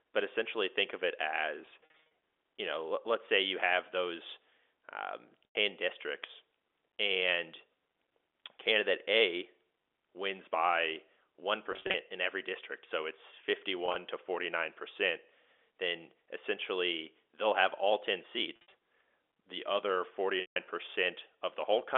but essentially, think of it as you know, l- let's say you have those um, 10 districts and candidate A wins by 1% in every district. So it's 51 to 49%. Then essentially, they'll have all 10 seats. The other 49% of the whole